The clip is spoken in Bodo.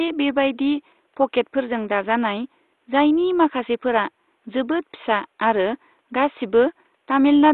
बेबायदि पकेटफोरजों दाजानाय, जायनि माखासेफोरा जोबोद फिसा आरो गासिबो तामिलनाडुनि